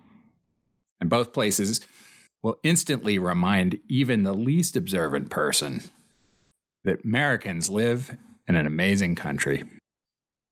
And both places will instantly remind even the least observant person that Americans live in an amazing country.